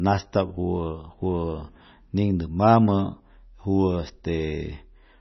nasta'p juwä juwä ninhnämpamä, juwä este